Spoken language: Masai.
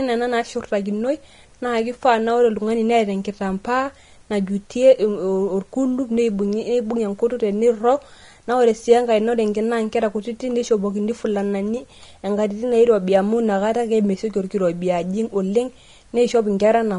nashurtakinoi na kefaa na ore oltungani neeta enkitambaa najuitie orkuluk neibung enkutuk teneirog na ore si enkae na ore nkulie anaa nkera kutitik nishopokini fulanani tonkajijik nairobi amu nakata ake mitoki orkirobi ajing oleng niishop nkera